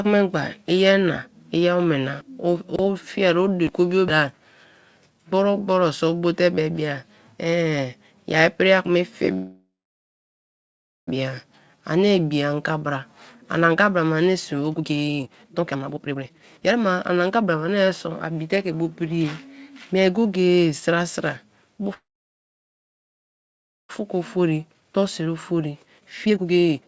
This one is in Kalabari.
memgba iyena i awome na o fie, gboro gboro so bo te bie bia eehn i phia kma i fie bia, ani ibianga bra ani anga bra me ani sme bo go-go-e ton ke aminabu pri wer, yeriso ani anga bra me aniabi te ke ibu priai, mieai go-go-e sra sra